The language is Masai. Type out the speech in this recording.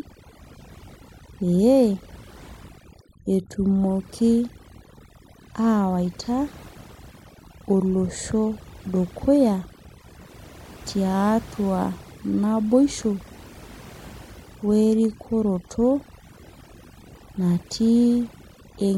pee etumoki awaita olosho dukuya tiatua naboisho we erikoroto natii